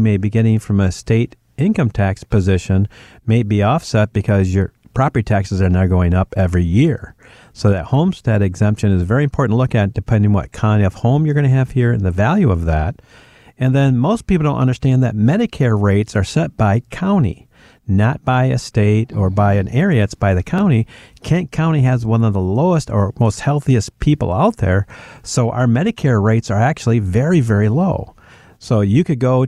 may be getting from a state income tax position may be offset because your property taxes are now going up every year. So that homestead exemption is very important to look at depending what kind of home you're going to have here and the value of that. And then most people don't understand that Medicare rates are set by county, not by a state or by an area. It's by the county. Kent County has one of the lowest or most healthiest people out there. So our Medicare rates are actually very, very low. So you could go